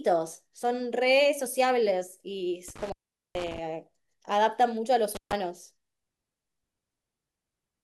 perritos, son re sociables y es se adaptan mucho a los humanos.